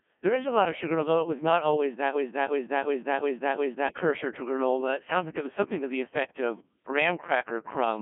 There is a lot of sugar, although it was not always that precursor to granola sounds like it was something to the effect of graham cracker crumbs